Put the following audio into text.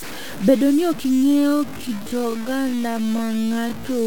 Bedo ni ok ing'eyo kit oganda ma ng'ato